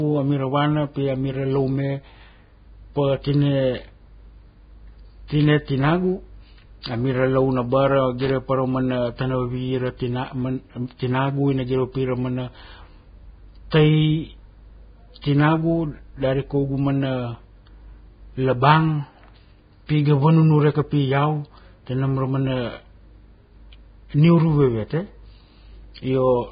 amir ra vana pi amir ra laume pa tine, tine tinagu. Amira laun abara gire pa ra mana tana vavi tinagu, ina gire u pi ra mana tai tinagu, dari kaugu mana labang. Pi ga vanunure kapi iau ta nam ra mana niuru vevet eh. Io